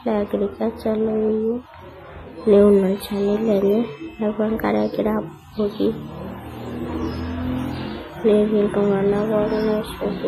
le agriculture oewu neun olchani lenye. Neaku enkare egira abukoki mewuonuni iltung'ana pooki ai shuhudia